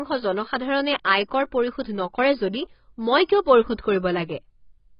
জনসাধাৰণে আয়কৰ পৰিশোধ নকৰে যদি মই কিয় পৰিশোধ কৰিব লাগে?